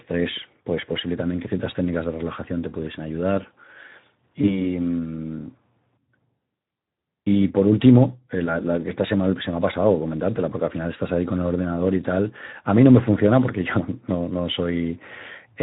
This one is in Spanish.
estrés, pues posible también que ciertas técnicas de relajación te pudiesen ayudar. Y, mm, y por último, eh, la, la que esta se me, ha- se me ha pasado comentártela, porque al final estás ahí con el ordenador y tal. A mí no me funciona porque yo no, no soy